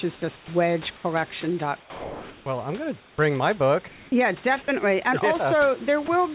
is just wedgecollection.org. Well, I'm going to bring my book. Yeah, definitely, and yeah. also there will